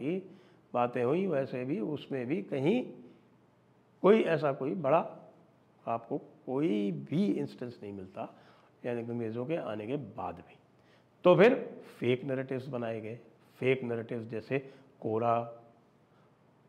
की बातें हुई वैसे भी उसमें भी कहीं कोई ऐसा कोई बड़ा आपको कोई भी इंस्टेंस नहीं मिलता यानी अंग्रेज़ों के आने के बाद भी तो फिर फेक नरेटिव्स बनाए गए फेक नरेटिव्स जैसे कोरा